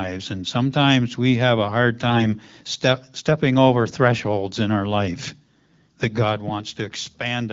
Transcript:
lives. And sometimes we have a hard time stepping over thresholds in our life that God wants to expand